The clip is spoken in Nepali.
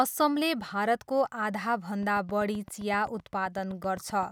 असमले भारतको आधाभन्दा बढी चिया उत्पादन गर्छ।